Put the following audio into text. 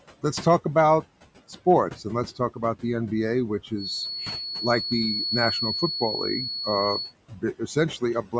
let's talk about sports and let's talk about the NBA, which is like the National Football League, uh, essentially a